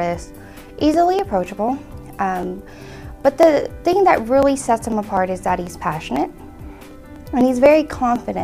modest, easily approachable. Um, but the thing that really sets him apart is that he's passionate and he's very confident